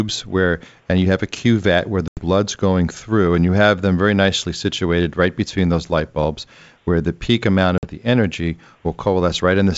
where and you have a cuvette where the blood's going through, and you have them very nicely situated right between those light bulbs, where the peak amount the energy will coalesce right in the